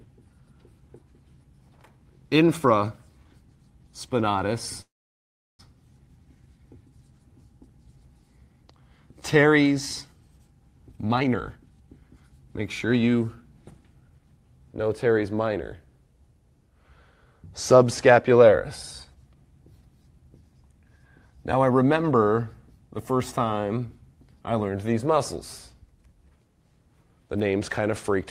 infra, spinatus, teres minor. Make sure you know teres minor. Subscapularis. Now I remember the first time I learned these muscles. The names kind of freaked